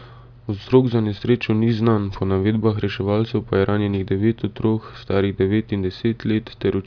Vzrok za nesrečo ni znan, po navedbah reševalcev pa je ranjenih devet otrok, starih devet in deset let, ter